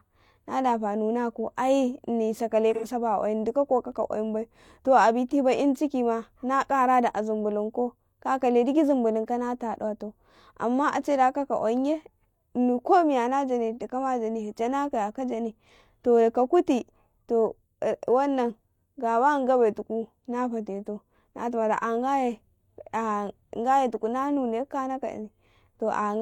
nadafi nunkau ai in sakaleka saba kwayin dka ko ka kwa kwayin bai, to a biti ma na gattadi a zumbulun kan ka kale ghidi zumbulunka na tadatau amman ance da kaka kwayin ye ko miya na jane dkama jani janakaya jani, to ka kuti to wanna gab a ma gabai tu ku na fateto na fatetau natama nga e nga e tukura ha nuneka kuna kahni to ah